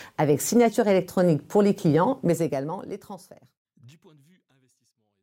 avec signature électronique pour les clients, mais également les transferts. Du point de vue investissement et